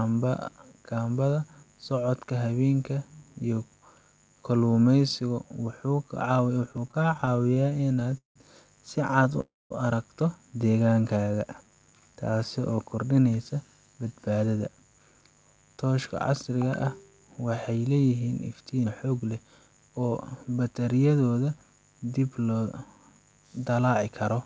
kaambada, socodka habeenkii, iyo kalluumeysiga. Wuxuu kaa caawinayaa inaad si cad u aragto deegaankaaga, taasoo kordhinaysa badbaadadaada. Tooshyada casriga ah waxay leeyihiin iftiin xoog leh oo batariyadooda dib loo dallaci karo,